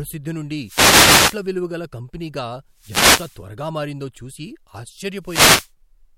అప్రసిద్ధి నుండి కోట్ల విలువగల కంపెనీగా ఎంత త్వరగా మారిందో చూసి ఆశ్చర్యపోయాను.